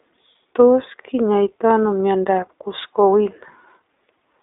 Tot kinyaitaano miondab Kuskowin?